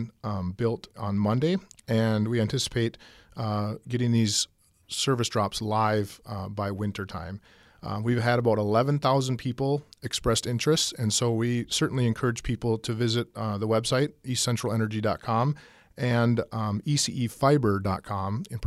um, built on Monday, and we anticipate uh, getting these service drops live uh, by winter time. Um, we've had about 11,000 people expressed interest, and so we certainly encourage people to visit uh, the website, eastcentralenergy.com, and um, ecefiber.com in